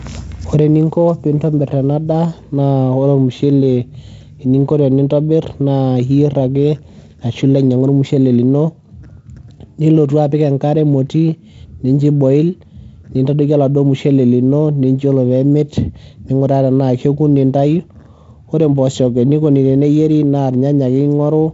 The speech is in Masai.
Ore eninko peintobir ena daa naa ore ormushele eninko peyie intobir naa iyier ake ashu ilo ainyiangu ormushele lino , nilotu apik enkare emoti nincho iboil , nintadoiki oladuoo mushele lino, nincho ore pemit , ninguraa tena keku nintayu . Ore imposhok enikoni teneyieri naa irnyanya ake ingoru